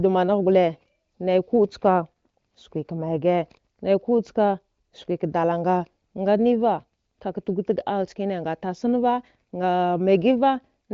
manghe gule nayi kill'e chka suki ka mage, ngyeku ka, suki ku dalanga, nga niva ka ka tugu tage alla nchle ne nga tasne va, nga magi va,